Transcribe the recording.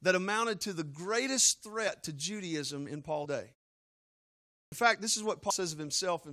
that amounted to the greatest threat to Judaism in Paul's day. In fact, this is what Paul says of himself in